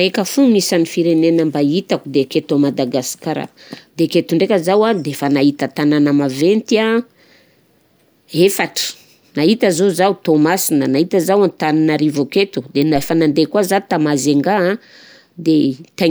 Raika foana isan'ny firenena mba hitako de aketo à Madagasikara, de aketo ndraika zaho a defa nahita tanàgna maventy an efatra: nahita zao zaho Toamasina, nahita zaho Antaninarivo aketo, de efa nande koà zaho tà Majunga a, de tàgny